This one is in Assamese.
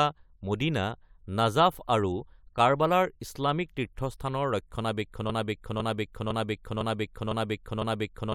মদিনা, নাজাফ আৰু কাৰবালাৰ ইছলামিক তীৰ্থস্থানৰ ৰক্ষণাবেক্ষণত